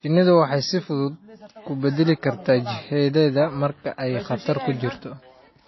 Shinnidu waxay si fudud u beddeli kartaa jihadeeda marka ay khatar ku jirto.